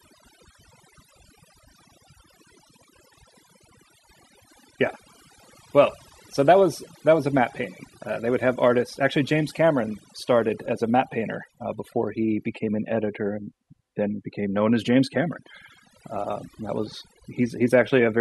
yeah. Well, so that was that was a matte painting. Uh, they would have artists. Actually, James Cameron started as a matte painter uh, before he became an editor and then became known as James Cameron. Um, that was he's he's actually a